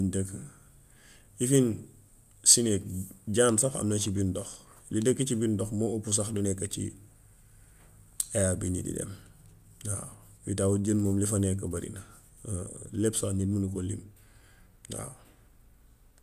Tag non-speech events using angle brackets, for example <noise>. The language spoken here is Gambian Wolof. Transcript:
lañ dëkk. Lifin si néeg jaan sax am na ci biit ndox. Li dëkk ci biit ndox moo ëpp sax li nekk air bii nii di dem waaw. Witaawut jën moom li fa nekk barina. <hesitation> Lépp sax nit munu ko lim waaw.